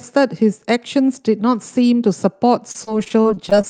his actions did not seem to support social